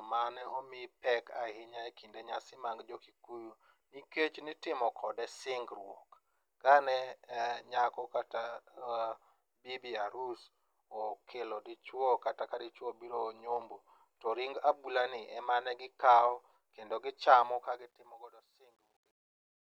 ma ne omi pek ahinya e kinde nyasi mag jo kikuyu nikech nitimo kode singruok. Ka ne nyako kata bibi arus okelo dichwo kata ka dichwo obiro nyombo to ring abulani ema ne gikawo kendo gichamo ka gitimogodo singruok e kindgi